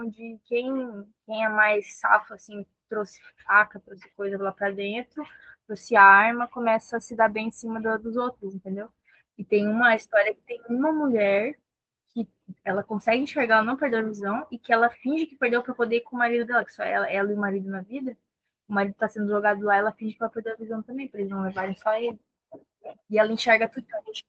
onde quem, quem é mais safo, assim, trouxe faca, trouxe coisa lá pra dentro, trouxe arma, começa a se dar bem em cima do- dos outros, entendeu? E tem uma história que tem uma mulher que ela consegue enxergar, ela não perdeu a visão, e que ela finge que perdeu pra poder ir com o marido dela, que só ela, ela e o marido na vida. O marido tá sendo jogado lá, ela finge que ela perdeu a visão também, pra eles não levarem só ele. E ela enxerga tudo. A gente,